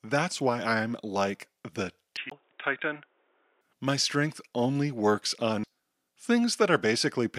that's why I'm like the teal titan. My strength only works on Things that are basically